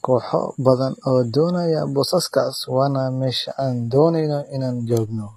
kooxo badan oo doonaya boosaskaas waana meesha aan dooneyno inaan joogno.""